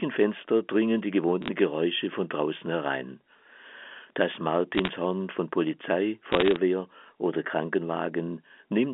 Küchenfenster dringen die gewohnten Geräusche von draußen herein. Das Martinshorn von Polizei, Feuerwehr oder Krankenwagen nimmt